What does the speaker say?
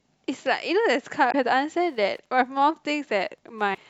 it's like you know that's have to answer that we have more thinks that my